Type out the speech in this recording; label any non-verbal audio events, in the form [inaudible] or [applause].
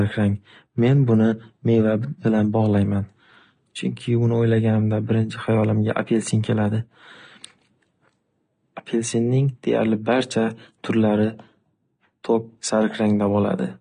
rang men buni meva bilan bog’layman. Chunki uni o’ylaganimda birinchi hayolimga apelsin keladi. [hesitation] Apelsinning deyarli barcha turlari to’q sariq rangda bo’ladi.